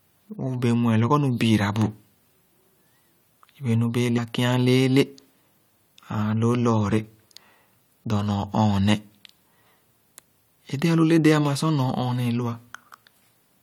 mmbẽẽ mue lɔgɔnu biirã-bu. Yibe- nu bẽẽ-le ãã kialeele, ãã lõõ lɔre dɔr nyor-ɔɔneh. É dẽẽ alule déé àma sor nyor-ɔɔneh ẽ-lua,